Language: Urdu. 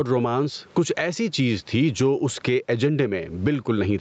رومانس کچھ ایسی چیز تھی جو اس کے ایجنڈے میں بالکل نہیں